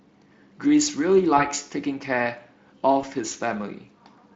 Greece really likes taking care of his family